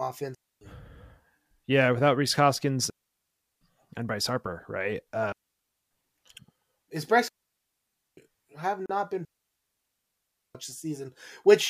offensively. Yeah, without Rhys Hoskins and Bryce Harper, right? Um, is Bryce have not been much this season, which